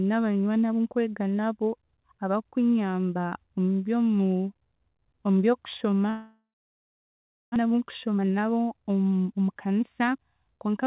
nyine abanywani abu nkwega nabo abakunyamba omuby'omu, omu by'okushoma, abu nkushoma nabo omu omu kanisa konka